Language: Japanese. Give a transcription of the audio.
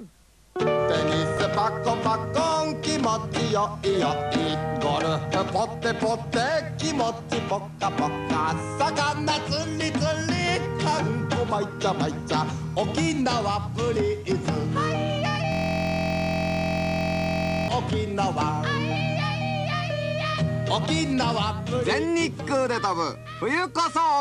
テニスパコパコン気持ちよいよいゴルフポテポテ気持ちポカポカ魚釣り釣りンコマイチャマイチャ沖縄プリーズ沖縄沖縄プリーズ全日空で飛ぶ冬こそ